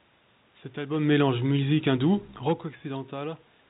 Cet album mélange musique hindoue, rock occidental